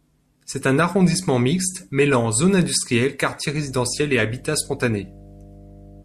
C'est un arrondissement mixte, mêlant zone industrielle, quartiers résidentiels et habitat spontané.